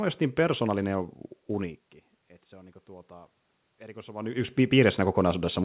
just niin persoonallinen ja uniikki, että se on niin tuota, erikoissa vain yksi piirre siinä kokonaisuudessa,